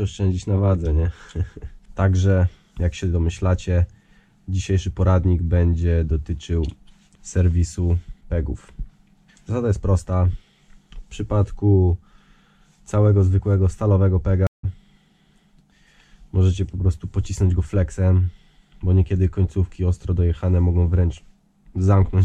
przeoszczędzić na wadze, nie? Także, jak się domyślacie, dzisiejszy poradnik będzie dotyczył serwisu pegów. Zasada jest prosta. W przypadku całego zwykłego stalowego pega Możecie po prostu pocisnąć go flexem, bo niekiedy końcówki ostro dojechane mogą wręcz zamknąć